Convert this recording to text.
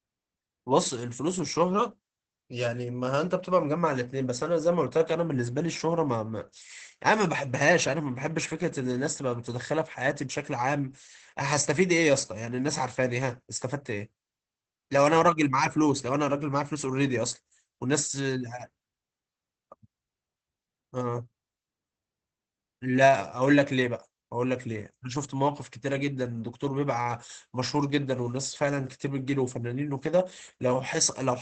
بص الفلوس والشهره يعني ما انت بتبقى مجمع الاثنين بس انا زي ما قلت لك انا بالنسبه لي الشهره ما, ما يعني انا ما بحبهاش انا ما بحبش فكره ان الناس تبقى متدخله في حياتي بشكل عام هستفيد ايه يا اسطى يعني الناس عارفاني ها استفدت ايه لو انا راجل معايا فلوس لو انا راجل معايا فلوس اوريدي اصلا والناس اه لا اقول لك ليه بقى اقول لك ليه انا شفت مواقف كتيره جدا الدكتور بيبقى مشهور جدا والناس فعلا كتير بتجيله وفنانين وكده لو حص... لو